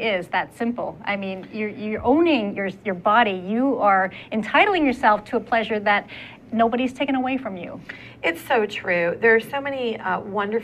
is that simple. I mean, you're, you're owning your, your body. You are entitling yourself to a pleasure that nobody's taken away from you. It's so true. There are so many uh, wonderful